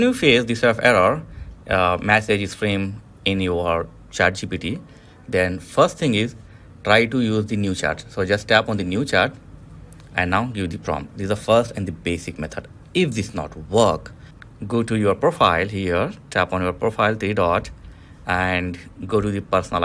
you face this sort of error, uh, message stream in your ChatGPT, then first thing is try to use the new chart. So just tap on the new chart and now give the prompt. This is the first and the basic method. If this not work, go to your profile here, tap on your profile three dot and go to the